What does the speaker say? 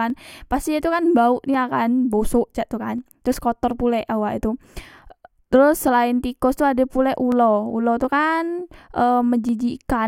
kan pasti ye tukan bauk nian kan bosok cak tu kan teros kotor pulek awak e tu teros selaen tikos tu ade pulek ulo ulo tu kan e menjijikan